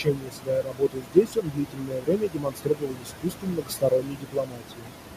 течение своей работы здесь он длительное время демонстрировал искусство многосторонней дипломатии.